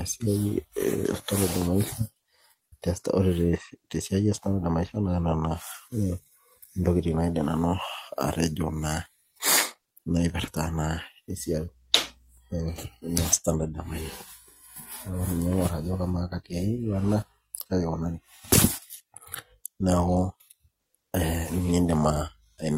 ore te siai e standard e maisha naa nena ntokiting naidim nanu atejo naa naipirta naa esiai e standard e maisha niaku ninye in'dim